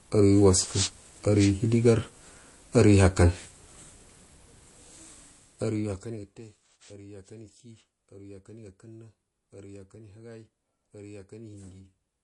aruyu waskəaruyu hiligar aruyu akkan anuyu akkanyu gətte arugu akkaiyu ku aruyu akkauyu gakənnə aruyu akkanyu higai aruyu akkaiya hinji